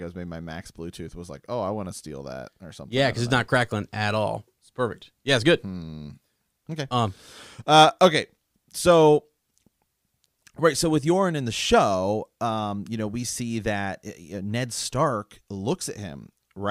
of. Is maybe my Max Bluetooth was like, oh, I want to steal that or something. Yeah, because it's not crackling at all. It's perfect. Yeah, it's good. Hmm. Okay. Um. Uh. Okay. So. Right. So with Yoren in the show, um, you know, we see that eh, eh, Ned Stark looks at him right